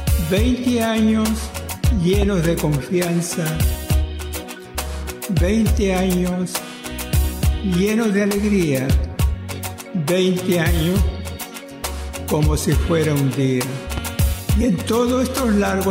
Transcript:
20 años llenos de confianza, 20 años llenos de alegría, Veinte años como si fuera un día. Y en todos estos largos